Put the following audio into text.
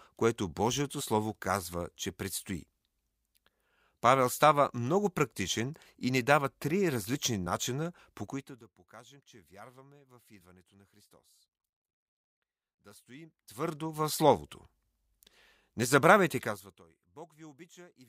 което Божието Слово казва, че предстои. Павел става много практичен и ни дава три различни начина, по които да покажем, че вярваме в идването на Христос. Да стоим твърдо в Словото – не забравяйте, казва той, Бог ви обича и